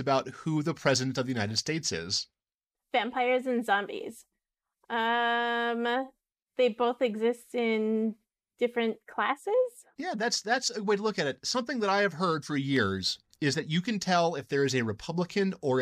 about who the president of the United States is? Vampires and zombies. Um, they both exist in different classes? Yeah, that's that's a way to look at it. Something that I have heard for years is that you can tell if there is a Republican or